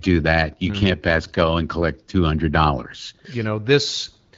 do that, you mm. can't pass go and collect two hundred dollars." You know, this